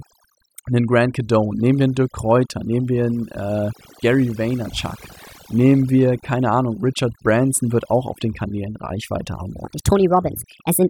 einen Grand Cadone, nehmen wir einen Dirk Kräuter, nehmen wir einen äh, Gary Vaynerchuk, nehmen wir, keine Ahnung, Richard Branson wird auch auf den Kanälen Reichweite haben ordentlich, Tony Robbins. Es sind